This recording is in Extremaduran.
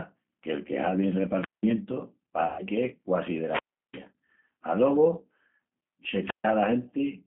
que'l que hazi el repartimientu pahi qu'es quasi Alogu se la genti